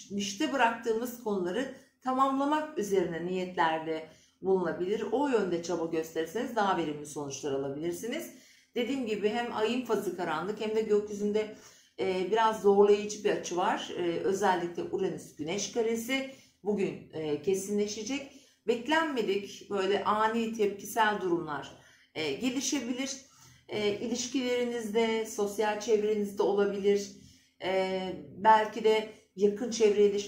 bıraktığımız konuları tamamlamak üzerine niyetlerde bulunabilir. O yönde çaba gösterirseniz daha verimli sonuçlar alabilirsiniz. Dediğim gibi hem ayın fazı karanlık hem de gökyüzünde e, biraz zorlayıcı bir açı var. E, özellikle Uranüs Güneş karesi bugün kesinleşecek. Beklenmedik böyle ani tepkisel durumlar gelişebilir e, ilişkilerinizde, sosyal çevrenizde olabilir. E, belki de yakın çevre